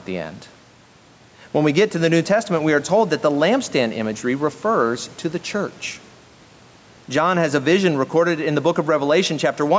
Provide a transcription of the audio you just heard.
the end. When we get to the New Testament, we are told that the lampstand imagery refers to the church. John has a vision recorded in the book of Revelation, chapter 1,